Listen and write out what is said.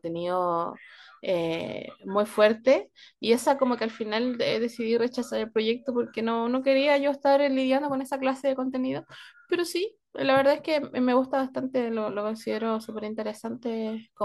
contenido eh, muy fuerte. Y esa como que al final eh, decidí rechazar el proyecto porque no, no quería yo estar eh, lidiando con esa clase de contenido. Pero sí, la verdad es que me me gusta bastante, lo, lo considero súper interesante